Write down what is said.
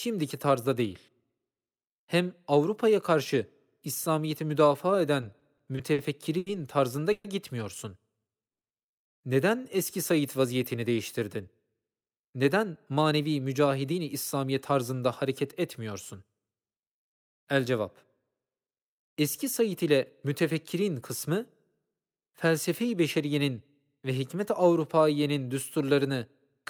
şimdiki tarzda değil. Hem Avrupa'ya karşı İslamiyet'i müdafaa eden mütefekkirin tarzında gitmiyorsun. Neden eski Said vaziyetini değiştirdin? Neden manevi mücahidini İslamiye tarzında hareket etmiyorsun? El cevap Eski Said ile mütefekkirin kısmı, felsefi i beşeriyenin ve hikmet-i Avrupaiyenin düsturlarını